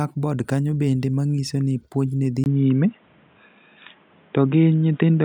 blackboard kanyo bende mang'iso ni puonj ne dhi nyime, to gin nyithindo